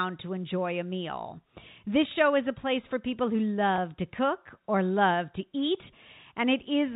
to enjoy a meal. This show is a place for people who love to cook or love to eat and it is